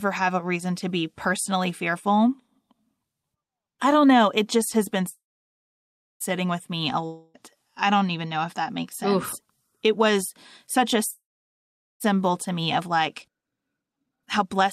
have a reason to be personally fearful. I don't know, it just has been sitting with me a lot. I don't even know if that makes sense. Oof. It was such a symbol to me of like how blessed